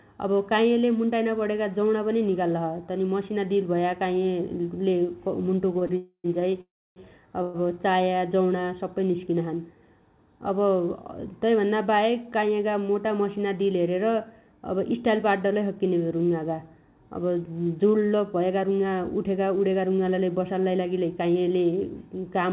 अब काइयले मुन्टाइना पणेगा जौणा पनि निकाल्ल छ । तनी मसिना दिल भया काइयले क_मुन्टो कोरिन्झाइ अब चाया जौणा सप्पै निस्किनाछन् । अब तैभन्नाबाहेक काइयगा मोटा मसिना दिल हेरेर अब स्टाइल पाड्डलै सक्किने भ्यो रुङ्गागा । अब जुण्ल भएगा उणेगा उठेगा रुङ्गालाइ बसाल्लाइ लागिलै काइयले काम